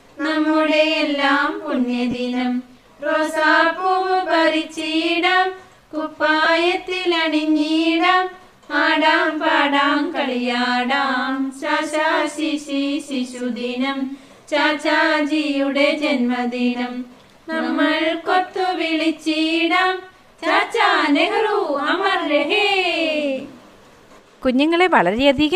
നമ്മുടെ എല്ലാം പുണ്യദിനം റോസാപ്പൂ പറിച്ചിടാം കുപ്പായത്തിൽ അണിഞ്ഞീ പാടാം പാടാം കളിയാടാം ചാചാ ശിശി ശിശുദിനം ചാച്ചാജിയുടെ ജന്മദിനം നമ്മൾ കൊത്തു വിളിച്ചിടാം ചാച്ചാ നെഹ്റു അമർ രഹേ കുഞ്ഞുങ്ങളെ വളരെയധികം